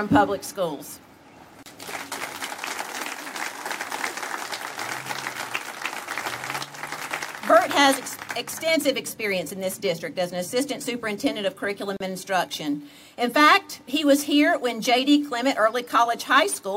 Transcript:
Public Schools. Bert has ex extensive experience in this district as an assistant superintendent of curriculum and instruction. In fact, he was here when J.D. Clement Early College High School,